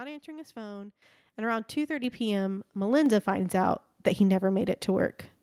answering his phone. And around 2:30 p.m., Melinda finds out that he never made it to work.